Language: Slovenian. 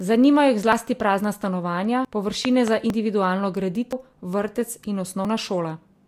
Zanimajo jih zlasti prazna stanovanja, površine za individualno graditev, vrtec in osnovna šola.